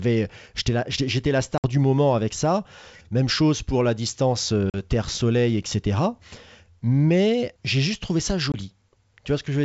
j'étais la, star du moment avec ça. Même chose pour la distance euh, Terre-Soleil, etc. Mais j'ai juste trouvé ça joli. Tu vois ce que je veux